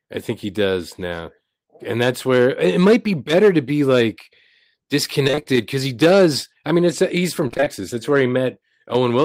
I think he does now, and that's where it might be better to be like disconnected because he does. I mean, it's he's from Texas. That's where he met Owen oh,